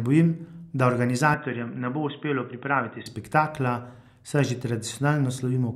bojim, da organizatorjem ne bo uspelo pripraviti spektakla, saj že tradicionalno slovimo